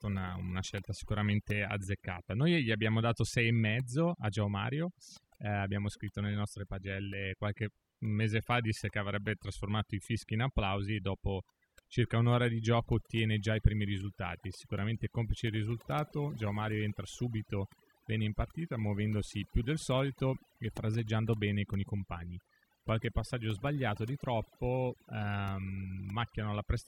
una, una, scelta sicuramente azzeccata. Noi gli abbiamo dato e mezzo a Gio Mario, eh, abbiamo scritto nelle nostre pagelle qualche un mese fa disse che avrebbe trasformato i fischi in applausi, dopo circa un'ora di gioco ottiene già i primi risultati. Sicuramente complice il risultato, Gio Mario entra subito bene in partita, muovendosi più del solito e fraseggiando bene con i compagni. Qualche passaggio sbagliato di troppo, ehm, macchiano la